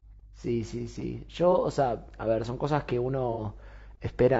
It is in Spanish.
sí, sí, sí. Yo, o sea, a ver, son cosas que uno espera